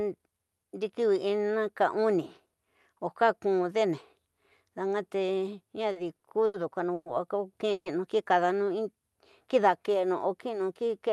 ndikuwi'ini ka uni, o ka kü dene danga te ñadi kudu wana ka ko kinu ku kadanu ki dakuenu o kiñnu ki ke'en